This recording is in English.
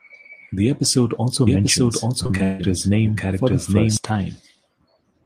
The episode also mentions the character's name for the first time.